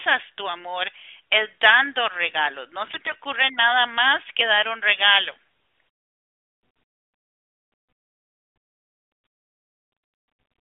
tu amor es dando regalos. No se te ocurre nada más que dar un regalo.